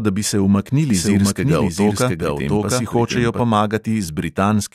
da bi se umaknili z irskega otoka, pri tem pa si hočejo pomagati z britanskim